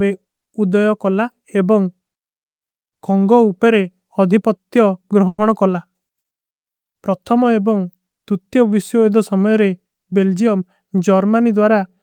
ଉଦଯୋ କୋଲା ଏବଂଗ କଂଗୋ ଉପେରେ ଅଧିପତ୍ଯୋ। ଗ୍ରହନୋ କୋଲା ପ୍ରତ୍ଥମା ଏବଂଗ ତୁତ୍ତ୍ଯ ଵିଶ୍ଯୋ ହେଦା ସମଯରେ। ବେଲ୍ଜିଯମ ଜର୍ମାନୀ ଦ୍ଵାରା